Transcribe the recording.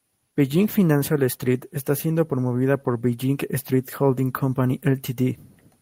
Beijing Financial Street está siendo promovida por Beijing Street Holding Company, Ltd.